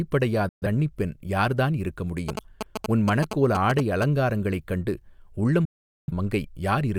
களிப்படையாத கன்னிப்பெண் யார் தான் இருக்கமுடியும் உன் மணக்கோல ஆடை அலங்காரங்களைக் கண்டு உள்ளம் மங்கை யார்